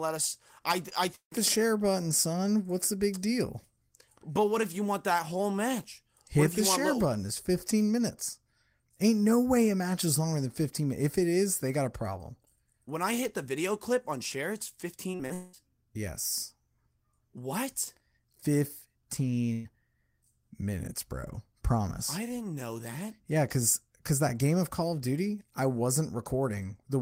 let us. I I think Hit the share button, son. What's the big deal? But what if you want that whole match? Hit the share button. It's fifteen minutes. Ain't no way a match is longer than 15 minutes. If it is, they got a problem. When I hit the video clip on share, it's 15 minutes? Yes. What? 15 minutes, bro. Promise. I didn't know that. Yeah, because because that game of Call of Duty, I wasn't recording. The